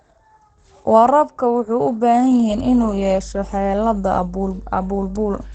Waraabka wuxuu u baahan yahay inuu yeesho xeelado abaabul.